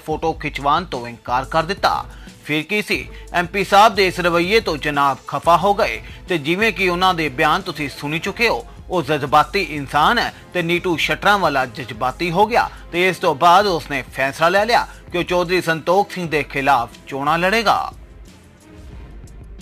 photo ਖਿਚਵਾਣ ਤੋਂ ਇਨਕਾਰ ਕਰ ਦਿੱਤਾ ਫਿਰ ਕੀ ਸੀ ਐਮਪੀ ਸਾਹਿਬ ਦੇ ਇਸ ਰਵਈਏ ਤੋਂ ਜਨਾਬ ਖਫਾ ਹੋ ਗਏ ਤੇ ਜਿਵੇਂ ਕਿ ਉਹਨਾਂ ਦੇ ਬਿਆਨ ਤੁਸੀਂ ਸੁਣੀ ਚੁੱਕੇ ਹੋ ਉਹ ਜਜ਼ਬਾਤੀ ਇਨਸਾਨ ਹੈ ਤੇ ਨੀਟੂ ਸ਼ਟਰਾਂ ਵਾਲਾ ਜਜ਼ਬਾਤੀ ਹੋ ਗਿਆ ਤੇ ਇਸ ਤੋਂ ਬਾਅਦ ਉਸਨੇ ਫੈਸਲਾ ਲੈ ਲਿਆ ਕਿ ਉਹ ਚੌਧਰੀ ਸੰਤੋਖ ਸਿੰਘ ਦੇ ਖਿਲਾਫ ਚੋਣਾਂ ਲੜੇਗਾ